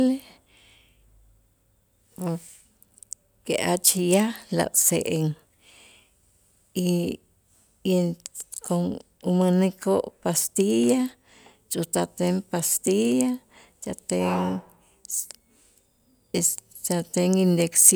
que jach yaj a' se'en y y con umänikoo' pastilla tutz'ajten pastilla tz'ajten es tz'ajten inyección